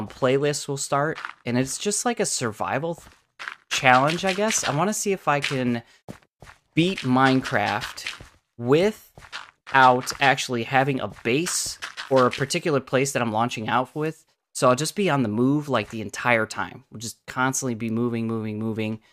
playlist we'll start, and it's just like a survival challenge, I guess. I want to see if I can beat Minecraft without actually having a base or a particular place that I'm launching out with so I'll just be on the move like the entire time. We'll just constantly be moving, moving, moving.